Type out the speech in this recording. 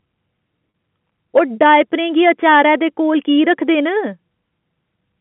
ओह् डायपरें गी अचारै दे कोल की रखदे न?